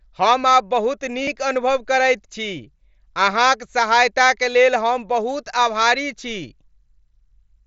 हम आब बहुत नीक अनुभव करैत छी। अहाँक सहायताक लेल हम बहुत आभारी छी।